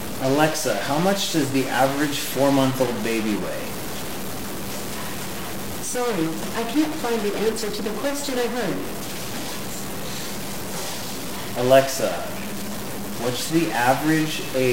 Alexa, how much does the average four-month-old baby weigh? Sorry, I can't find the answer to the question I heard. Alexa, what's the average